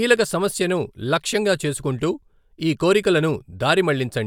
కీలక సమస్యను లక్ష్యంగా చేసుకుంటూ ఈ కోరికలను దారి మళ్లించండి.